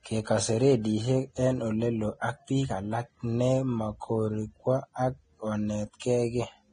Kekase redishek eng' ole loo ak pik alak ne makorik kwok ak onetkei kiy